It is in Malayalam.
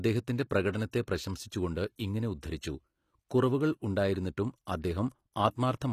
അദ്ദേഹത്തിൻ്റെ പ്രകടനത്തെ പ്രശംസിച്ചുകൊണ്ട് ഇങ്ങനെ ഉദ്ധരിച്ചു, 'കുറവുകൾ ഉണ്ടായിരുന്നിട്ടും, അദ്ദേഹം ആത്മാർത്ഥമായ